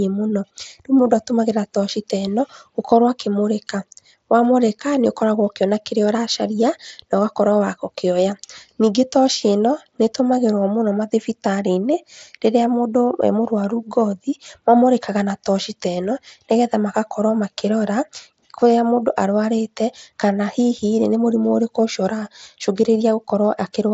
mũno. Rĩu mũndũ atũmagĩra toci ta ĩno, gũkorwo akĩmũrĩka. Wamũrĩka nĩũkoragwo ũkĩona kĩrĩa ũracaria, na ũgakorwo wa gũkĩoya. Ningĩ toci ĩno, nĩĩtũmagĩrwo mũno mathibitarĩ-inĩ, rĩrĩa mũndũ e mũrwaru ngothi, mamũrĩkaga na toci ta ĩno, nĩgetha magakorwo makĩrora kũrĩa mũndũ arwarĩte, kana hihi-rĩ, nĩ mũrimũ ũrĩkũ ũcio ũracũngĩrĩria gũkorwo akĩrwara